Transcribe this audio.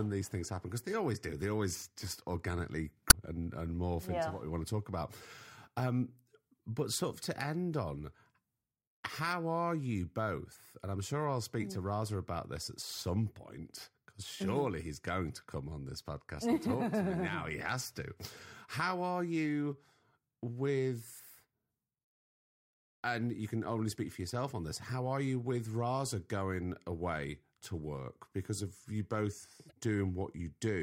when these things happen because they always do. They always just organically and, and morph into yeah. what we want to talk about. Um, but sort of to end on, how are you both? And I'm sure I'll speak to mm. Raza about this at some point because surely he's going to come on this podcast and talk to me now. He has to. How are you with? And you can only speak for yourself on this. How are you with Raza going away to work because of you both doing what you do